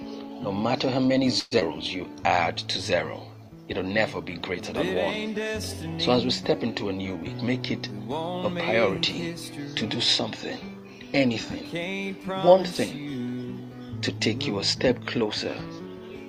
No matter how many zeros you add to zero, it'll never be greater than one. So, as we step into a new week, make it a priority to do something, anything, one thing to take you a step closer